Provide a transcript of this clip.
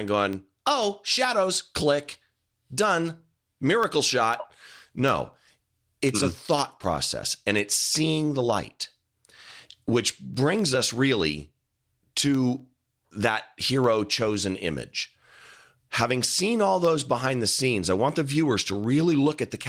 and going, oh, shadows, click, done, miracle shot. No, it's mm-hmm. a hmm. thought process and it's seeing the light, which brings us really to that hero chosen image. Having seen all those behind the scenes, I want the viewers to really look at the